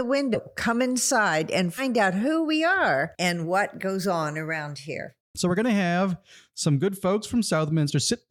window, come inside, and find out who we are and what goes on around here. So, we're going to have some good folks from Southminster sit